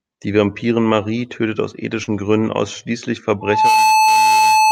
Die Vampirin Marie tötet aus ethischen Gründen ausschließlich Verbrecher, um sich zu ernähren.